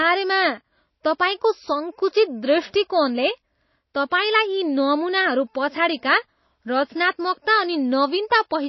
बारेमा तपाईँको सङ्कुचित दृष्टिकोणले तपाईँलाई यी नमुनाहरू पछाडिका रचनात्मकता अनि नवीनता